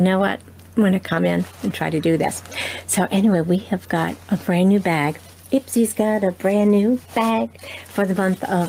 know what? I'm going to come in and try to do this. So anyway, we have got a brand new bag. Ipsy's got a brand new bag for the month of